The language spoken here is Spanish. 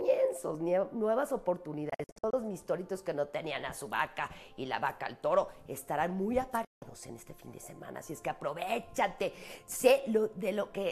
comienzos, nuevas oportunidades. Todos mis toritos que no tenían a su vaca y la vaca al toro estarán muy apareados en este fin de semana. Así es que aprovechate, sé lo, de lo que